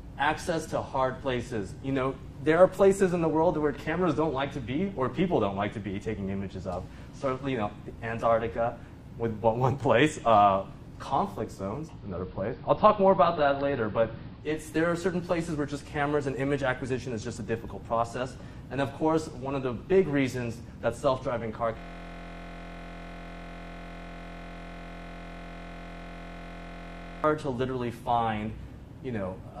Access to hard places. You know, there are places in the world where cameras don't like to be, or people don't like to be taking images of. So, you know, Antarctica, with one place, uh, conflict zones, another place. I'll talk more about that later, but it's, there are certain places where just cameras and image acquisition is just a difficult process. And of course, one of the big reasons that self-driving car hard to literally find, you know,